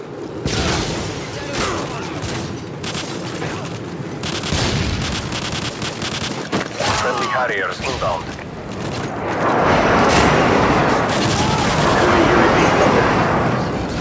Carriers inbound.